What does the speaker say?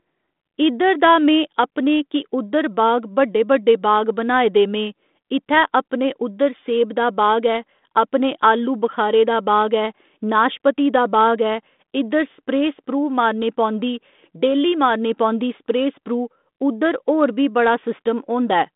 इद्धर दा में अपने कि उद्धर बाग बड्डे बड्डे बाग बनाए दे में इत्थै अपने उद्धर सेब दा बाग ऐ अपने आलू बखारे दा बाग ऐ नाशपती दा बाग ऐ इद्धर स्प्रे स्प्रू मारने पौंदी डेह्‌ल्ली मारनी पौंदी स्प्रे स्प्रू उद्धर होर बी बड़ा सिस्टम होंदा ऐ